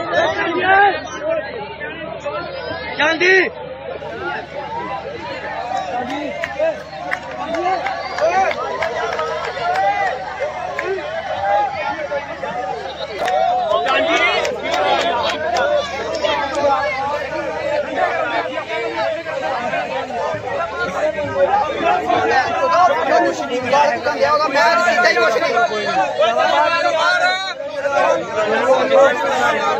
Candi. o Bora pro Candel, Gabriel, se tem hoje aqui.